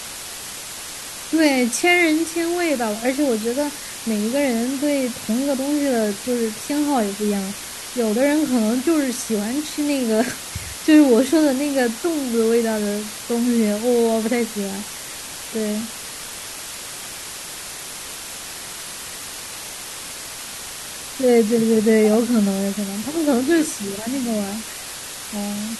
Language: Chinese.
对，千人千味吧，而且我觉得每一个人对同一个东西的，就是偏好也不一样。有的人可能就是喜欢吃那个，就是我说的那个动物的味道的东西，我我不太喜欢。对，对，对，对，对，有可能，有可能，他们可能就是喜欢那个味儿。哦，